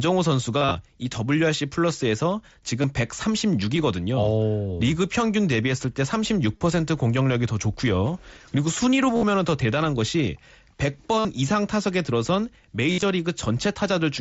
선수가 이 WRC 플러스에서 지금 136이거든요. 오. 리그 평균 대비했을 때 36% 공격력이 더 좋고요. 그리고 순위로 보면 더 대단한 것이 100번 이상 타석에 들어선 메이저리그 전체 타자들